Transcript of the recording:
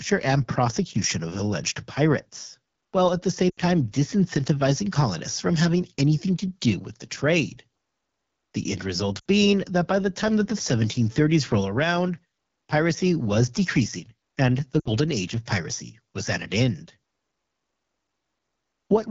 and prosecution of alleged pirates, while at the same time disincentivizing colonists from having anything to do with the trade. The end result being that by the time that the 1730s roll around, piracy was decreasing and the golden age of piracy was at an end. What